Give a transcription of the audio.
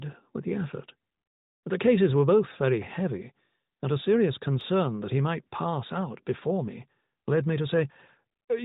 with the effort. The cases were both very heavy, and a serious concern that he might pass out before me, led me to say, You